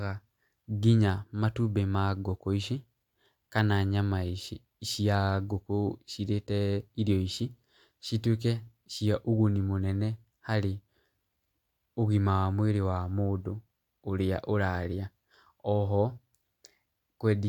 nginya matumbĩ ma ngũkũ ici, kana nyama ici cia ngũkũ cirĩhe irio ici , citwĩke cia ũguni mũnene, harĩ ũgima wa mwĩrĩ wa mũndũ ũrĩa ũrarĩa, oho kwendia